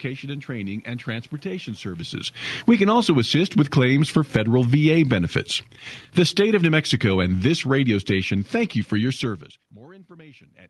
education and training, and transportation services. We can also assist with claims for federal VA benefits. The state of New Mexico and this radio station thank you for your service. More information at